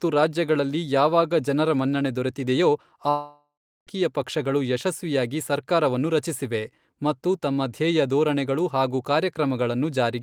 ರಾಜ್ಯಗಳಲ್ಲಿ ಯಾವಾಗ ಜನರ ಮನ್ನಣೆ ದೊರೆತಿದೆಯೋ ರಾಜಕೀಯ ಪಕ್ಷಗಳು ಯಶಸ್ವಿಯಾಗಿ ಸರ್ಕಾರವನ್ನು ರಚಿಸಿವೆ ಮತ್ತು ತಮ್ಮ ಧ್ಯೇಯ ಧೋರಣೆಗಳು ಹಾಗೂ ಕಾರ್ಯಕ್ರಮಗಳನ್ನು ಜಾರಿಗೆ